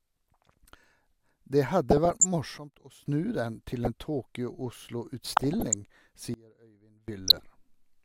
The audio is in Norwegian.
Det hadde vært morsomt å snu den til en "Tokyo-Oslo-utstilling", sier Øyvind Wyller.